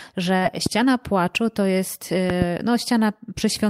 że ściana płaczu to jest y, no, ściana przy